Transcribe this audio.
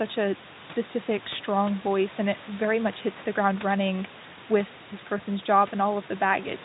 such a specific, strong voice, and it very much hits the ground running with this person's job and all of the baggage